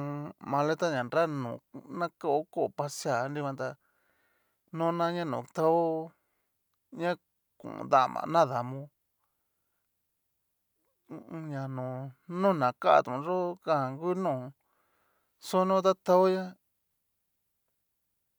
on. maleta ña nra nó nakao kó pasea anriguan tá nana ña no tao ña dama nadamo hu u un, ña no nona katón yo jan ngu no xonao ta taoña